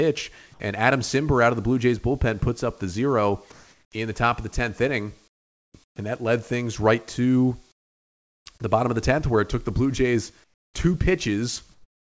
pitch, and Adam Cimber out of the Blue Jays bullpen puts up the zero in the top of the 10th inning. And that led things right to the bottom of the 10th, where it took the Blue Jays two pitches